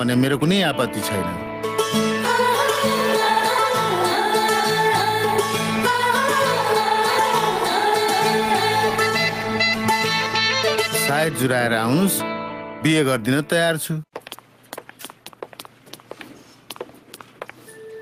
भने मेरो कुनै आपत्ति छैन सायद जुराएर आउनुहोस् बिहे गरिदिन तयार छु